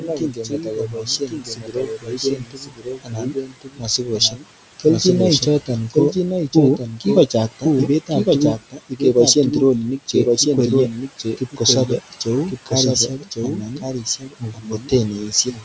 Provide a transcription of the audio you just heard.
chekikomong kin kemeto keiboishen sigirok keiben tukuk aln masikoshek kelkinok choton ko kikochakta ibinet tab tuguk keiboishen trolinik Che ikwerie kipkosabe cheu karishek Alan mugokotenishek